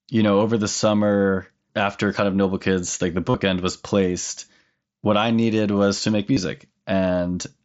you know, over the summer after kind of Noble Kids, like the bookend was placed, what I needed was to make music, and